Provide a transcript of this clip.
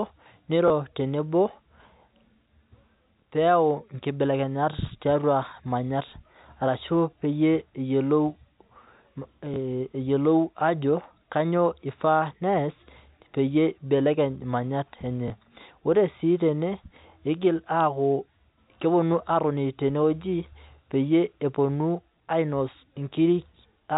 niro tenebo peyau nkibelekenyat tiatua manyat arashu peyie eyiolou ajo kainyaa ifaa nees peyie ibelekeny imanyat enye. Oree sii tene igil akuu kepuonu atoni temeweji peyie epuonu ainos inkirik